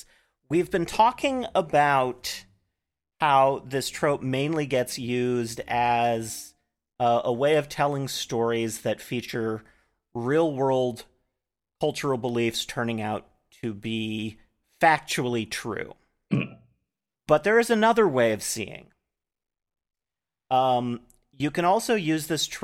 we've been talking about how this trope mainly gets used as uh, a way of telling stories that feature real world cultural beliefs turning out to be factually true. Hmm. but there is another way of seeing. Um, you can also use this